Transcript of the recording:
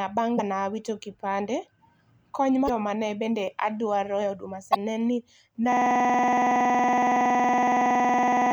na bang kane awito kipande. Kony mane bende adwaro e huduma en ni ne